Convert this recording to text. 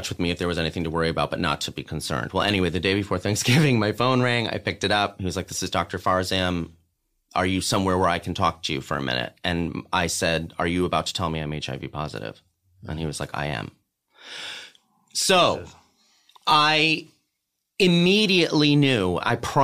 with me if there was anything to worry about, but not to be concerned. Well, anyway, the day before Thanksgiving, my phone rang. I picked it up. He was like, This is Dr. Farzam. Are you somewhere where I can talk to you for a minute? And I said, Are you about to tell me I'm HIV positive? And he was like, I am. So I immediately knew, I